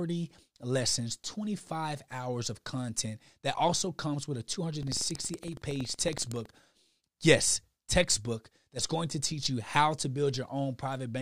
lessons, 25 hours of content that also comes with a 268 page textbook. Yes, textbook that's going to teach you how to build your own private